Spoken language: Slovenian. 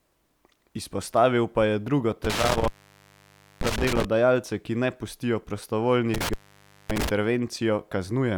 Izpostavil pa je drugo delodajalce, ki ne pustijo prostovoljnih intervencijo, kaznujemo.